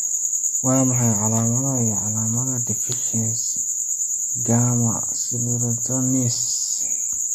Waa maxay calaamadaha iyo calaamadaha deficiency Gamma cystathionase?